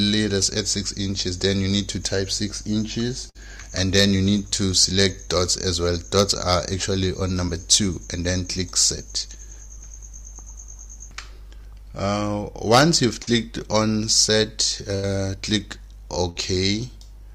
leaders at six inches then you need to type six inches and then you need to select dots as well dots are actually on number two and then click set uh, once you've clicked on set uh, click ok